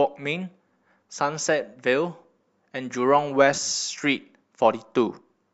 Kwok Min Sunset Vale and Jurong West Street Forty Two